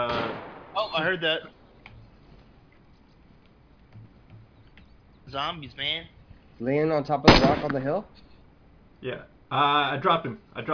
Uh, oh, I heard that. Zombies, man. Laying on top of the rock on the hill? Yeah. Uh, I dropped him. I